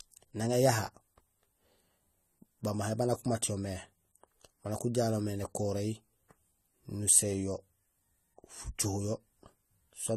nang éyaha bamahé baan nak umaat yo mé ban nak ujalomé nékoréhi nusin yo fucoho yo soit